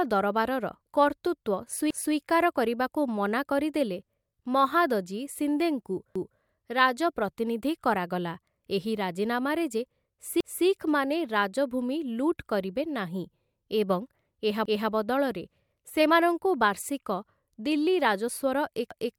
ଦରବାରର କର୍ତ୍ତୃତ୍ୱ ସ୍ୱୀକାର କରିବାକୁ ମନା କରିଦେଲେ, ମହାଦଜୀ ସିନ୍ଦେଙ୍କୁ ରାଜପ୍ରତିନିଧି କରାଗଲା ଏହି ରାଜିନାମାରେ ଯେ ଶିଖ୍‌ମାନେ ରାଜଭୂମି ଲୁଟ୍‌ କରିବେ ନାହିଁ ଏବଂ ଏହା ବଦଳରେ ସେମାନଙ୍କୁ ବାର୍ଷିକ ଦିଲ୍ଲୀ ରାଜସ୍ୱର